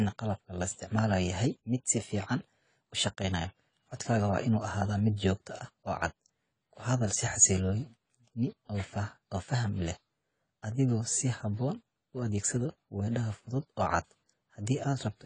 in qalabka la isticmaala yahay mid si fiican u shaqeynaya. Codkaagu waa inuu ahaadaa mid joogto ah oo cad. Ku hadal si xasilloon oo faham leh, adigoo si habboon u adeegsada weedho fudud oo cad. Haddii aad rabto